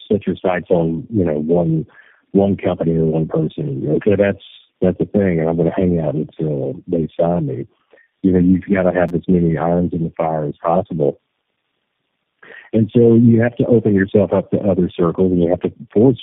set your sights on, you know, one one company or one person. You go, okay, that's that's a thing, and I'm going to hang out until they sign me. You know, you've got to have as many irons in the fire as possible. And so you have to open yourself up to other circles and you have to force